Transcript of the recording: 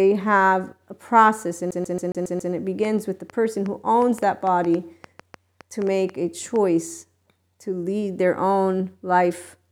have a process and it begins with the person who owns that body to make a choice to lead their own life